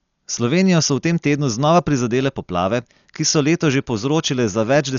Slovenijo so v tem tednu znova prizadele poplave, ki so letos že povzročile za